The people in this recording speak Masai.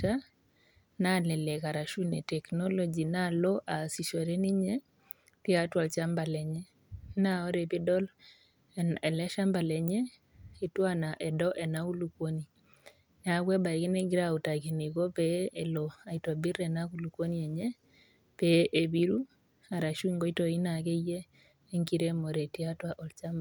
nalelek arashu ine technology naalo aasishore ninye tiatua olchamba naa ore piidol ena ele shamba lenye etuw anaa edo ena kulupuoni niaku ebaki negirae autaki enaiko pee elo aitobirr ena kulukuoni enye pee epiru arashu inkoitoi naa akeyie enkiremore tiatua olchamba.